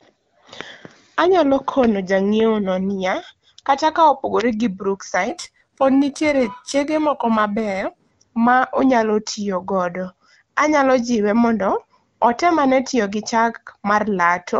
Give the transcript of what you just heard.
Anyalo kono janyiewo no niya, kata ka opogore gi Brookside, pod nitiere chege moko maber monyalo tiyo godo, anyalo jiwe mondo otemane tiyo gi chak mar Lato